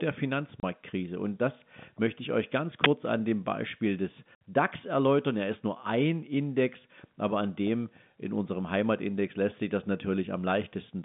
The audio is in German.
der Finanzmarktkrise. Und das möchte ich euch ganz kurz an dem Beispiel des DAX erläutern. Er ist nur ein Index, aber an dem in unserem Heimatindex lässt sich das natürlich am leichtesten